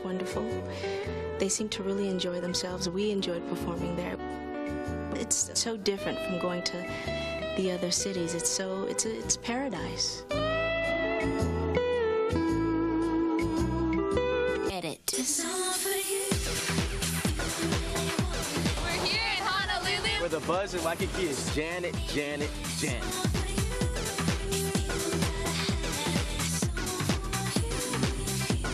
wonderful. They seemed to really enjoy themselves. We enjoyed performing there. It's so different from going to the other cities. It's so, it's, a, it's paradise. for the buzz in Waikiki is Janet, Janet, Janet.